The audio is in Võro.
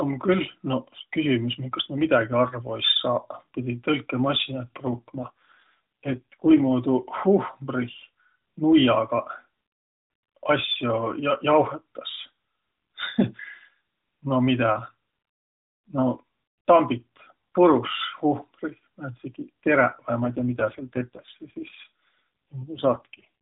um külh noq küsümüs, minkast ma midägi arvo es saaq. Pidi tõlkõmassinat pruukma. Et kuimuudu huhmrih nuiagaq asjo ja- jauhõtas? No midä? No tambit purus humrih määntsegiq teräq vai midä sääl tetäs ja sis nii saatki